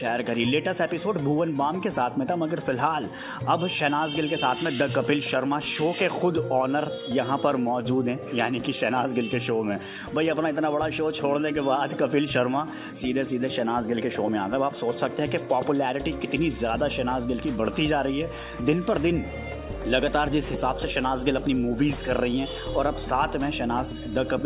share करी latest episode भुवन balm के साथ में था मगर फिलहाल अब शनाज गिल के साथ में द कपिल शर्मा शो के खुद ऑनर यहाँ पर मौजूद हैं यानी कि शनाज गिल के शो में भाई अपना इतना बड़ा शो छोड़ने के बाद कपिल शर्मा सीधे सीधे शनाज गिल के शो में आ गए आप सोच सकते हैं कि पॉपुलैरिटी कितनी ज़्यादा शनाज गिल की बढ़ती जा रही है दिन पर दिन लगातार जिस हिसाब से शनाज गिल अपनी मूवीज़ कर रही हैं और अब साथ में शनाज द कपिल